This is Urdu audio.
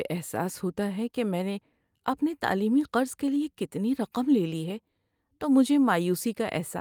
احساس ہوتا ہے کہ میں نے اپنے تعلیمی قرض کے لیے کتنی رقم لے لی ہے تو مجھے مایوسی کا احساس